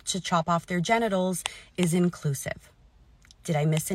to chop off their genitals is inclusive. Did I miss